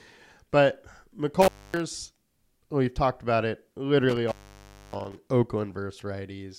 But McCullers, we've talked about it literally Oakland versus righties.